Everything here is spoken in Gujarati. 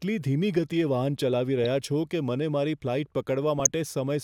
એટલી ધીમી ગતિએ વાહન ચલાવી રહ્યા છો કે મને મારી ફ્લાઈટ પકડવા માટે સમયસર